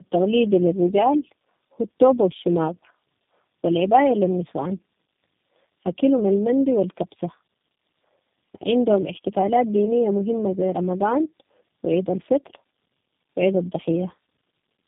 التقليدي للرجال هو التوب و الشماغ و العباية للنسوان. اكلهم المندي و الكبسة. عندهم احتفالات دينية مهمة زي رمضان و عيد الفطر و عيد الضحية.